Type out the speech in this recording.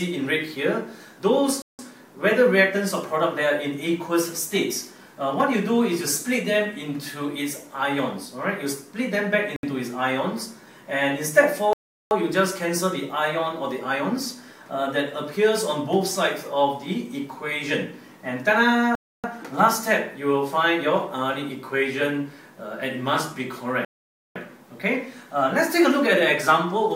see in red here, those whether reactants or product they are in aqueous states. Uh, what you do is you split them into its ions, alright? You split them back into its ions, and in step 4, you just cancel the ion or the ions, uh, that appears on both sides of the equation. And ta Last step, you will find your uh, the equation uh, and it must be correct. Okay, uh, let's take a look at an example